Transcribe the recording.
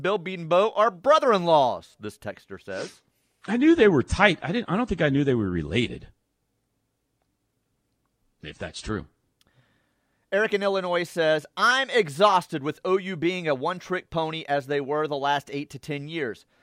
Bill Bedenbaugh are brother-in-laws. This texter says. I knew they were tight. I didn't. I don't think I knew they were related. If that's true. Eric in Illinois says, I'm exhausted with OU being a one trick pony as they were the last eight to 10 years.